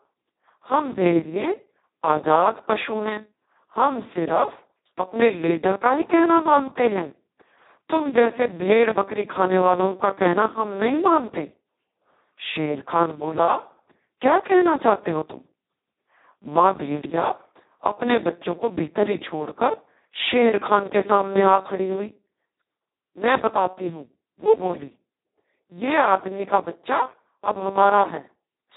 हम भेड़िए आज़ाद पशु हैं हम सिर्फ अपने लीडर का ही कहना मानते हैं तुम जैसे भेड़ बकरी खाने वालों का कहना हम नहीं मानते शेर खान बोला क्या कहना चाहते हो तुम माँ भेड़िया अपने बच्चों को भीतर ही छोड़कर शेर खान के सामने आ खड़ी हुई मैं बताती हूँ वो बोली ये आदमी का बच्चा अब हमारा है